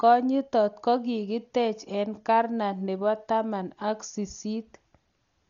konyitoot kokiteeche eng karne nepo taman ak sisit.